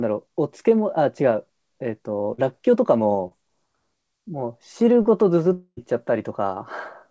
だろう、お漬物、あ、違う、えっと、らっきょうとかも、もう汁ごとずずっっちゃったりとか、